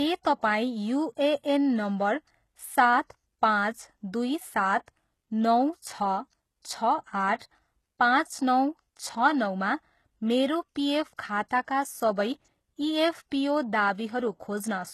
तपाईँ UAN number सात पाँच दुई सात नौ छ छ आठ पाँच नौ छ नौमा मेरो पिएफ खाताका सबै इएफपिओ दावीहरू खोज्न